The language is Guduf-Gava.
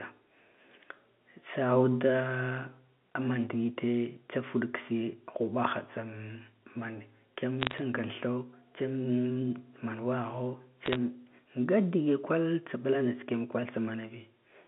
sahad da man digite ful kisse ghuɓaha tsan man kiyam lsa ngir thau tsiyam man wagho dsiyam naga dige kwal tsa ɓula tsakiyam kwal tsa mana manabi